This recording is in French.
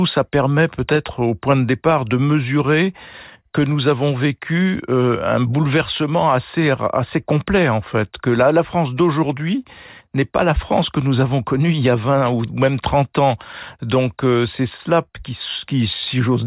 ça permet peut-être au point de départ de mesurer que nous avons vécu euh, un bouleversement assez assez complet en fait que la, la France d'aujourd'hui n'est pas la France que nous avons connue il y a 20 ou même 30 ans. Donc euh, c'est cela qui, qui si j'ose